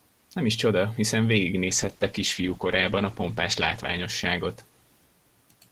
Nem is csoda, hiszen végignézhette kisfiú korában a pompás látványosságot.